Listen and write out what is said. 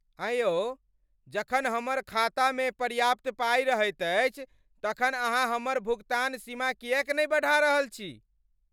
अँय यौ, जखन हमर खातामे पर्याप्त पाइ रहैत अछि तखन अहाँ हमर भुगतान सीमा किएक नहि बढ़ा रहल छी?